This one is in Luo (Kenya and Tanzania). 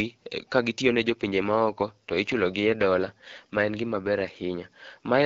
ka gitiyo ne jopinje mamoko to ichulo gi e dola, ma en gima ber ahinya . Mae